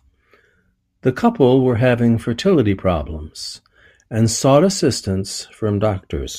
The couple were having fertility problems and sought assistance from doctors.